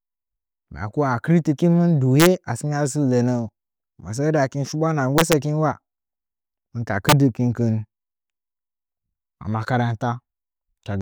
nggamu ko a kɨrɨkin mɨn duye asuusakina sə mɨndən masə huddakin shiɓula ula a nggo səkin hɨmɨn ka kɨr tɨkinkɨn a makaranta tasə